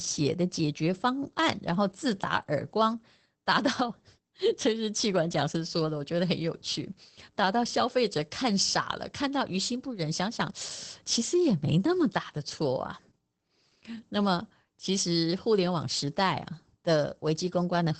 血的解决方案，然后自打耳光，打到这是气管讲师说的，我觉得很有趣，打到消费者看傻了，看到于心不忍，想想其实也没那么大的错啊。那么其实互联网时代啊的危机公关的